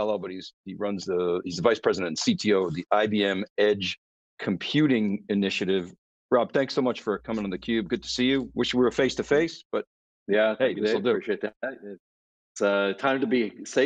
fellow, but he's he runs the he's the vice president and CTO of the IBM Edge Computing Initiative. Rob, thanks so much for coming on the Cube. Good to see you. Wish we were face to face, but yeah, hey, this will do. Appreciate that. It's uh, time to be safe